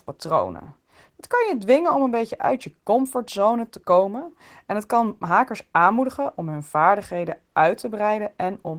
patronen. Het kan je dwingen om een beetje uit je comfortzone te komen en het kan hakers aanmoedigen om hun vaardigheden uit te breiden en om